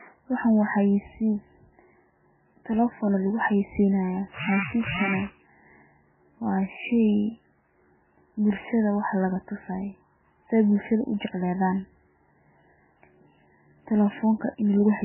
Waxan wa xayeysis, talephon aya lagucayeysinaya, midakale wa shey bulshada wax lagatusay si ay bulshada ujecladhan, talephonka in lagu